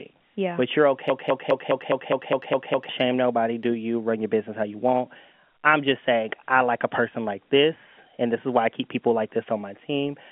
yeah. But you're okay shame nobody. Do you run your business how you want? I'm just saying I like a person like this, and this is why I keep people like this on my team